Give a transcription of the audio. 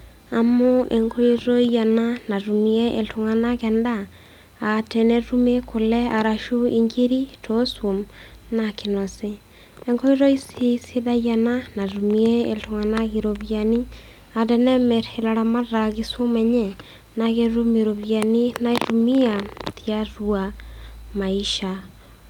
amu enkoitoi ena natumie ltunganak endaa amu tenetum kule ashu nkirik tosun na kinasayu enkoitoi si sidai ena antumie ltunganak iropiyiani aa tenemir ilaramatak isu enye na ketum iropiyiani naitumiai tiatua maisha